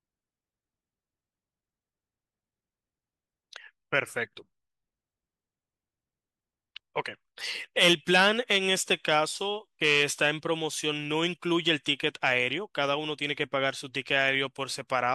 Perfecto. Ok. El plan en este caso que está en promoción no incluye el ticket aéreo. Cada uno tiene que pagar su ticket aéreo por separado,